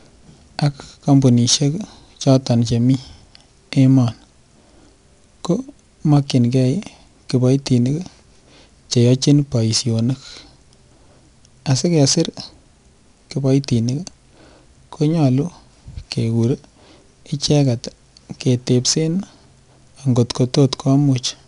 ak kompunishek choton chemi emoni ko mokinge kiboitinik che yochin boisionik. Asikesir kiboitinik konyolu kegur icheget ketebsen ngotko tos komuch